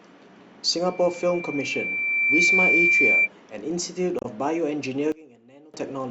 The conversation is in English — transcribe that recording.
Singapore Film Commission Wisma Atria and Institute of Bioengineering and Nanotechnology